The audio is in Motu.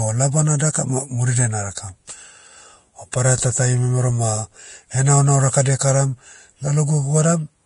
o labana daka ma muridiai narakam. O pada tatai memero ma, henaonao rakadia ekaram, lalogu egoadam,